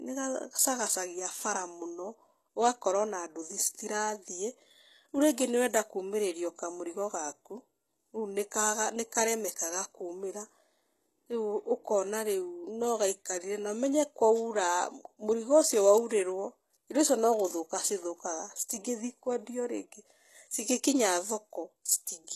nĩ gacagacagia bara mũno, ũgakora ona nduthi citirathiĩ. Rĩu rĩngĩ nĩ ũrenda kuumĩrĩrio kamũrigo gaku, rĩu nĩ karemekaga kuumĩra. Rĩu ũkona rĩu no gaikarire na ũmenye kwaura, mũrigo ũcio waurĩrwo, indo icio no gũthũka cithũkaga. Citingĩthi kwendio rĩngĩ. Cigĩkinya thoko,